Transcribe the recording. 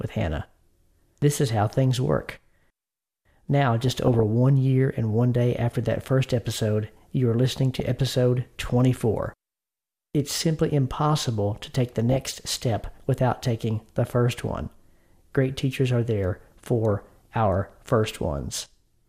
with Hannah. This is how things work. Now, just over one year and one day after that first episode, you are listening to episode 24. It's simply impossible to take the next step without taking the first one. Great teachers are there for our first ones.